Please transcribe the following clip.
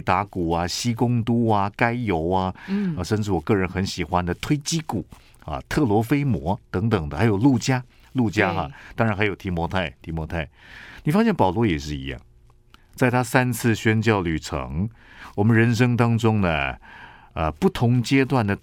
达古啊、西贡都啊、该犹啊，嗯，啊，甚至我个人很喜欢的推基谷啊、特罗菲摩等等的，还有路加、路加哈，当然还有提摩太、提摩太，你发现保罗也是一样，在他三次宣教旅程，我们人生当中呢。啊，不同阶段的